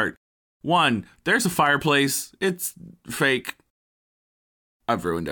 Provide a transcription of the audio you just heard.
One, there's a fireplace. It's fake. I've ruined